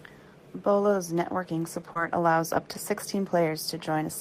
"Bolo"'s networking support allows up to sixteen players to join a